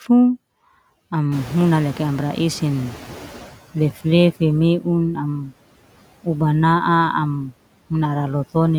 am huna huna leke amra esen, lef- lefi meun am ubana'a am huna ra lotune